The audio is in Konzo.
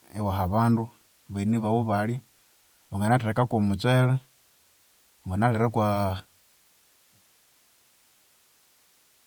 iwaha abandu bagheni baghu ibalya, wangina thekaku omutsele, wanginaliraku amakoloni,